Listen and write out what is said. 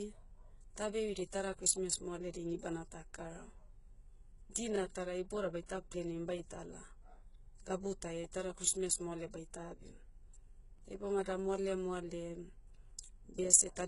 tabe eridei tada christmas moaledia inibana takaram. Dina ta da iboda baita plenim baita la, gabu tai etada christmas moale baita abim. Da ibomai da moale moalem, bese tadi